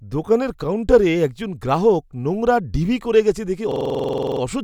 দোকানের কাউন্টারে একজন গ্রাহক নোংরার ঢিবি করে গেছে দেখে অসহ্য